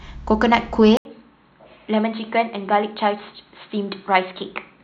Coconut Kuih lemon chicken and Garlic Chives Steamed Rice Cake